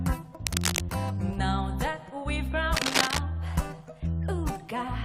Now that we've grown up, oh God,